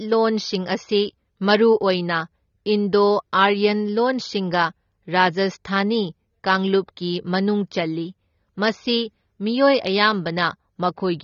ꯂꯣꯟꯁꯤꯡ ꯑꯁꯤ ꯃꯔꯨꯑꯣꯏꯅ ꯏꯟꯗꯣ ꯑꯥꯔꯌꯟ ꯂꯣꯟꯁꯤꯡꯒꯤ ꯔꯥꯖꯁꯊꯥꯅꯤ ꯀꯥꯡꯂꯨꯄꯀꯤ ꯃꯅꯨꯡ ꯆꯜꯂꯤ, ꯃꯁꯤ ꯃꯤꯑꯣꯏ ꯑꯌꯥꯝꯕꯅ ꯃꯈꯣꯏꯒꯤ